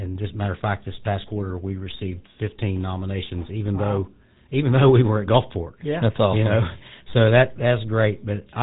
And this matter of fact, this past quarter we received 15 nominations, even wow. though even though we were at Gulfport. Yeah, that's awesome. You know, so that that's great. But I